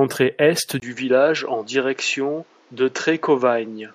l'entrée est du village en direction de Treycovagnes.